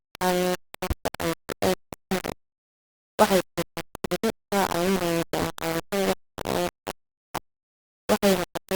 sharxayaa sababta ay su'aashu muhiim u tahay, waxay bixisaa fikrado ka caawinaya go'aan qaadashada wax ku oolka ah, waxayna